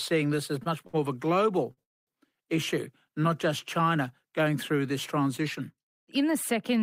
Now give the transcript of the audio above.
seeing this as much more of a global issue, not just China going through this transition. In the second